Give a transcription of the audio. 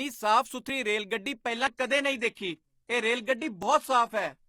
ਸਾਫ਼ ਸੁਥਰੀ ਰੇਲਗੱਡੀ ਪਹਿਲਾਂ ਕਦੇ ਨਹੀਂ ਦੇਖੀ! ਇਹ ਰੇਲਗੱਡੀ ਬਹੁਤ ਸਾਫ਼ ਹੈ!